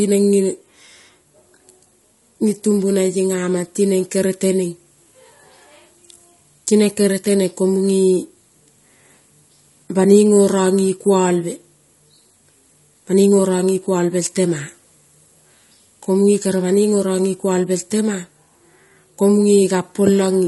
tinen nin, tumbunaie tinen kere tenen. Tinen kere tenen ko mune banoi noron ne kuolbe, banoi noron ne kuolbe el tema komune gan polone